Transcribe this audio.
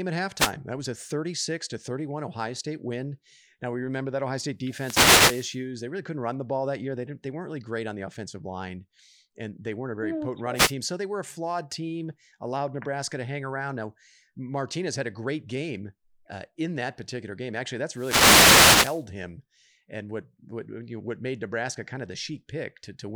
at halftime. That was a 36 to 31 Ohio State win. Now we remember that Ohio State defense had a lot of issues. They really couldn't run the ball that year. They didn't, they weren't really great on the offensive line, and they weren't a very potent running team. So they were a flawed team. Allowed Nebraska to hang around. Now Martinez had a great game uh, in that particular game. Actually, that's really kind of what propelled him, and what what you know, what made Nebraska kind of the chic pick to to